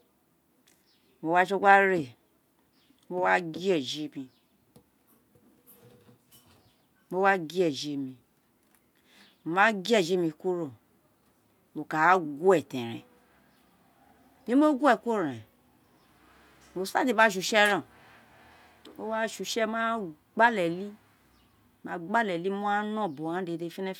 wo wa sọ gua ré, wo wa guẹ ẹji mi, wo ma guẹ ẹji mi kuro, wo káá gue teren di ino guẹ kuro rẹm mo start gba sé us ren o, o wa sé uṣẹ mo wa gba ete uli, gbá gbá álẹ uli mo wa nọ ubo ghan dede